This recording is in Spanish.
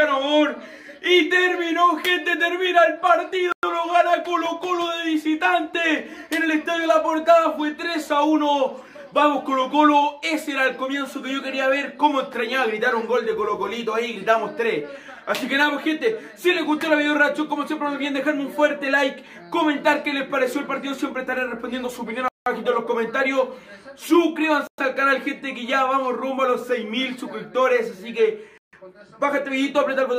Amor. Y terminó, gente, termina el partido, lo gana Colo Colo de visitante. En el Estadio de La Portada fue 3 a 1. Vamos Colo Colo, ese era el comienzo que yo quería ver. Cómo extrañaba gritar un gol de Colo Colito ahí, gritamos tres. Así que nada, pues, gente, si les gustó el video racho, como siempre no olviden dejarme un fuerte like, comentar qué les pareció el partido, siempre estaré respondiendo su opinión abajito en los comentarios. Suscríbanse al canal, gente, que ya vamos rumbo a los 6.000 suscriptores, así que Baja este videito, aprieta el